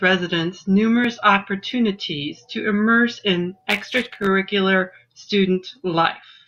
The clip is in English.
residents numerous opportunities to immerse in extracurricular student life.